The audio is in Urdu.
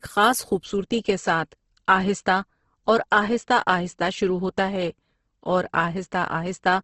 خاص خوبصورتی کے ساتھ آہستہ اور آہستہ آہستہ شروع ہوتا ہے اور آہستہ آہستہ